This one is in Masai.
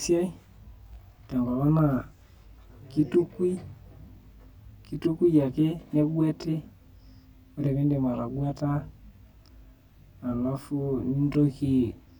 enasia tenkop aang na kitukui ake negueti ore pindip atagueta